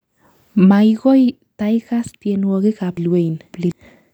Magoi taikaas tienwogik ab Lil Wayne